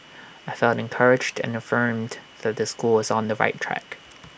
I felt encouraged and affirmed that the school was on the right track